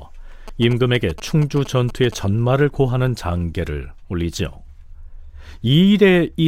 임금에게 충주 전투의 전말을 고하는 장계를 올리지요. 이 일의 이